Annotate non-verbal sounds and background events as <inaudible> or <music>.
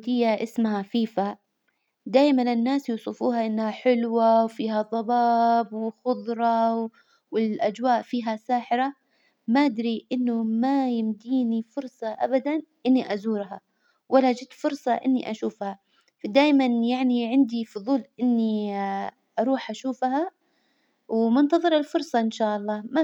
إسمها فيفا، دايما الناس يوصفوها إنها حلوة وفيها ظباب وخظرة، والأجواء فيها ساحرة، ما أدري إنه ما يمديني فرصة أبدا إني أزورها، ولا جات فرصة إني أشوفها، فدايما يعني عندي فظول إني <hesitation> أروح أشوفها، ومنتظرة الفرصة إن شاء الله، ما